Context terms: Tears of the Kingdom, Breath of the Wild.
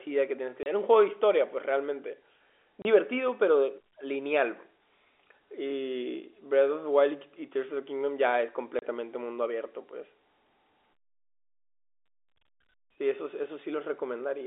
que tienes que... Era un juego de historia, pues realmente divertido, pero lineal. Y Breath of the Wild y Tears of the Kingdom ya es completamente mundo abierto, pues. Sí, eso, eso sí los recomendaría,